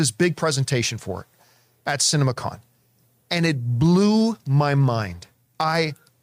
this big presentation for it at CinemaCon, and it blew my mind. I